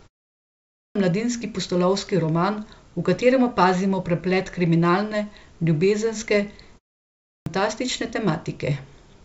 mladinski pustolovski roman, v katerem opazimo preplet kriminalne, ljubezenske fantastične tematike.